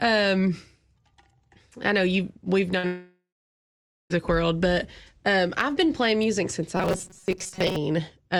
um, I know you we've known music world, but um, I've been playing music since I was 16.